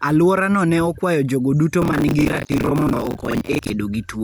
Alworano ne okwayo jogo duto ma nigi ratiro mondo okony e kedo gi